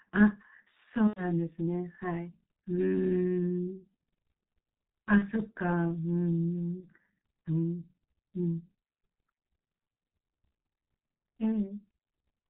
あ、そんですね。はい。うん。あ、そっか。うん。うん。うん。ええ。